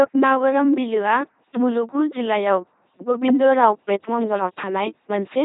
लकनावरम बिलोआ मुलुगु जिल्लायाव ग'विन्दरावपेट मन्डलआव थानाय मोनसे